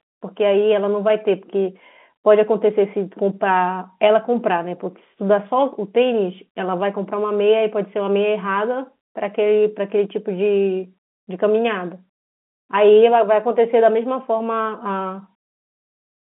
porque aí ela não vai ter, porque pode acontecer se tu comprar, ela comprar, né? Porque se tu dá só o tênis, ela vai comprar uma meia e pode ser uma meia errada para aquele, para aquele tipo de, de caminhada. Aí vai, vai acontecer da mesma forma a,